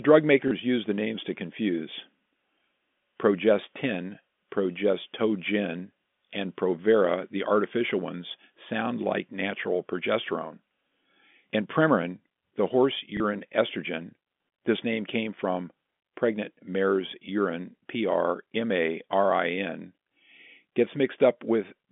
drug makers use the names to confuse. Progestin, Progestogen and Provera, the artificial ones, sound like natural progesterone. And Premarin, the horse urine estrogen, this name came from pregnant mare's urine, P R M A R I N, gets mixed up with